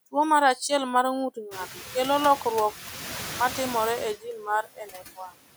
Tuwo mar 1 mar ng’ut ng’ato kelo lokruok (lokruok) ma timore e jin mar NF1.